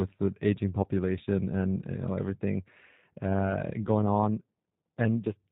with the aging population and you know, everything uh, going on, and just